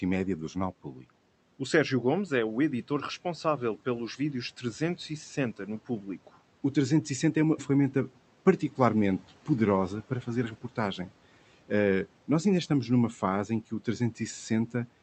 multimédia do Jornal Público. O Sérgio Gomes é o editor responsável pelos vídeos 360 no Público. O 360 é uma ferramenta particularmente poderosa para fazer reportagem. Uh, nós ainda estamos numa fase em que o 360